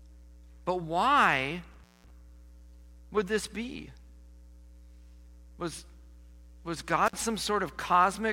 But why would this be? Was, was God some sort of cosmic